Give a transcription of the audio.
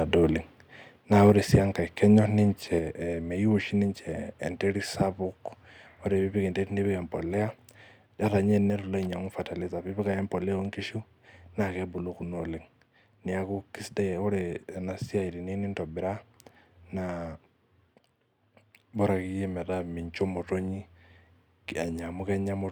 daa oleng naa ore sii enkae kenyorr ninche eh meyiu oshi ninche eh enteri sapuk ore piipik enterit nipik empoleya ata inye enetu ilo ainyiang'u fertilizer piipik ake empoleya onkishu naa kebulu kuna oleng niaku kisidai uh ore ena siai teniu nintobiraa naa bora akeyie metaa mincho imotonyi enya amu kenya